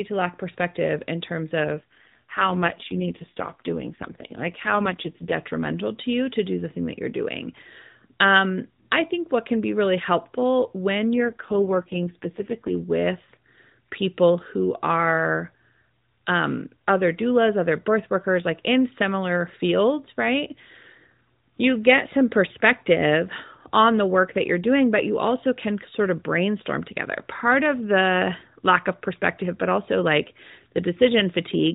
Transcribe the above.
to lack perspective in terms of how much you need to stop doing something, like how much it's detrimental to you to do the thing that you're doing. Um, I think what can be really helpful when you're co working specifically with people who are um, other doulas, other birth workers, like in similar fields, right? You get some perspective on the work that you're doing, but you also can sort of brainstorm together. Part of the lack of perspective, but also like the decision fatigue